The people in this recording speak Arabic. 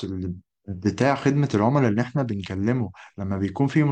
اللي بتاع خدمة العملاء اللي احنا بنكلمه لما بيكون في